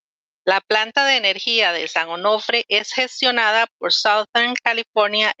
La Planta de energía de San Onofre es gestionada por Southern California